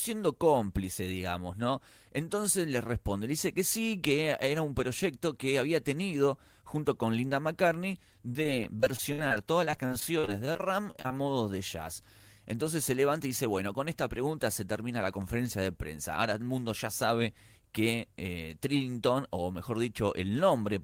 siendo cómplice, digamos, ¿no? Entonces le responde, le dice que sí, que era un proyecto que había tenido junto con Linda McCartney de versionar todas las canciones de Ram a modo de jazz. Entonces se levanta y dice, bueno, con esta pregunta se termina la conferencia de prensa, ahora el mundo ya sabe que eh, Trillington, o mejor dicho, el nombre,